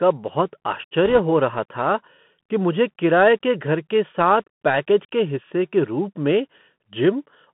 का बहुत आश्चर्य हो रहा था कि मुझे किराए के घर के साथ पैकेज के हिस्से के रूप में जिम